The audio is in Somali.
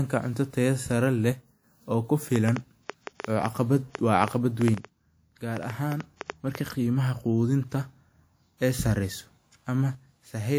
cunto tayo sare leh oo kufilan waa caqibad weyn gar ahan marki qimaha qudinta aay sareyso amah sahayta